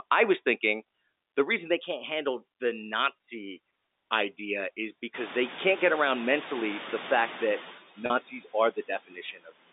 I was thinking the reason they can't handle the Nazi idea is because they can't get around mentally the fact that Nazis are the definition of